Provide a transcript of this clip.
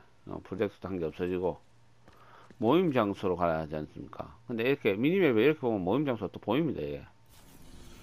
어, 프로젝트도 한개 없어지고 모임 장소로 가야 하지 않습니까 근데 이렇게 미니맵에 이렇게 보면 모임 장소가 또 보입니다 예.